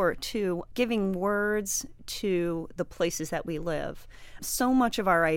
to giving words to the places that we live so much of our